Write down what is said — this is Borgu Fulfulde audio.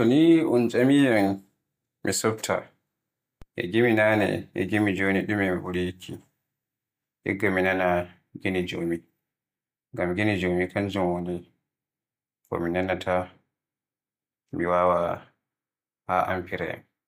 toni un tcamiyam mi sufta e gimi name e gimi joni ɗume mi ɓuri yikki. Igga mi nana gimi joni. Ngam gimi joni kanjum woni ko minanaata, mi wawa haa amifirayam.